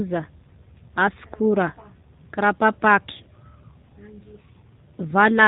asikora, karapapaky, valala,